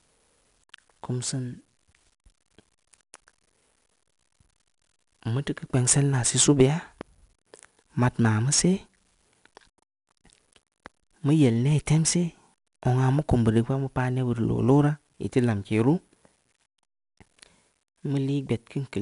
kumsin mu teu keu kpensel na siisi beya, mad mamu seh, mu yel neh tem seh, zong ah mu kum buri pad mu pa nebbud ii looloraa, ii teu lamke ru, mu lii gbed kin keu